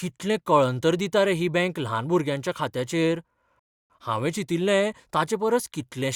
कितलें कळंतर दिता रे ही बंक ल्हान भुरग्यांच्या खात्याचेर. हावें चिंतिल्लें ताचेपरस कितलेशेंच